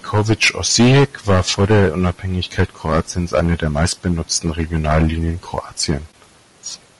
Vinkovci–Osijek war vor der Unabhängigkeit Kroatiens eine der meistbenutzten Regionallinien Kroatiens.